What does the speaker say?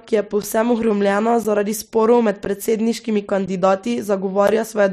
ki je povsem ohromljena zaradi sporov med predsedniškimi kandidati, zagovarja svoje